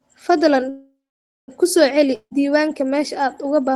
Fadlan ku soo celi diiwaanka meesha aad uga